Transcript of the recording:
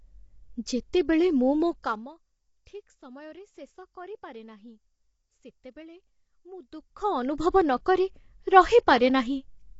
ଯେତେବେଳେ ମୁଁ ମୋ କାମ ଠିକ୍ ସମୟରେ ଶେଷ କରିପାରେ ନାହିଁ, ସେତେବେଳେ ମୁଁ ଦୁଃଖ ଅନୁଭବ ନକରି ରହିପାରେ ନାହିଁ।